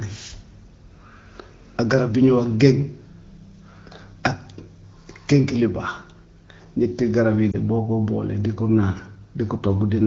ak garab bi ñoo wax gér, ak kénkeliba, ñetti garab yii de boo ko boolee di ko naan, di ko togg di